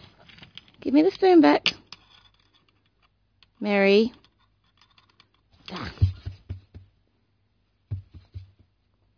Give me the spoon back. Merry. Come